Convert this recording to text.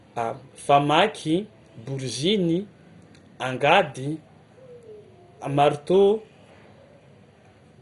A famaky, boriziny, angady, marteau,